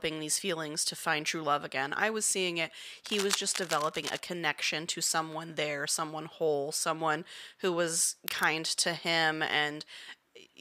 these feelings to find true love again. I was seeing it. He was just developing a connection to someone there, someone whole, someone who was kind to him and